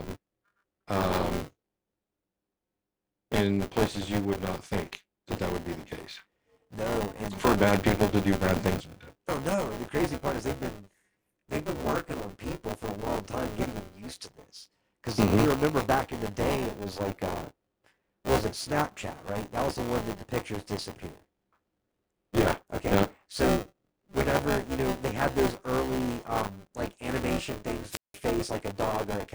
um, in places you would not think that that would be the case. No, and for bad people to do bad things with them. Oh no! And the crazy part is they've been they've been working on people for a long time, getting them used to this. Because mm-hmm. you remember back in the day, it was like, uh, what was it? Snapchat, right? That was the one that the pictures disappear. Yeah. Okay. Yeah. So whenever you know they had those early um, like animation things face, like a dog or a